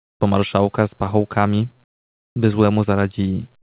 po marszałka z pachołkami, by złemu zaradzili."